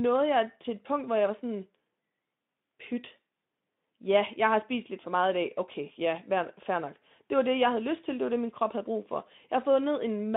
nåede jeg til et punkt, hvor jeg var sådan, pyt. Ja, jeg har spist lidt for meget i dag. Okay, ja, fair nok. Det var det, jeg havde lyst til. Det var det, min krop havde brug for. Jeg har fået ned en